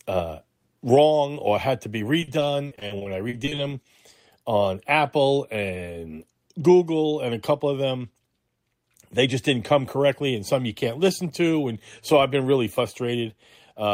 uh, wrong or had to be redone. And when I redid them on Apple and Google and a couple of them, they just didn't come correctly, and some you can't listen to. And so I've been really frustrated. Uh,